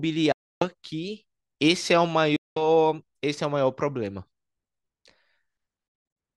imobiliário aqui, esse é o maior, esse é o maior problema.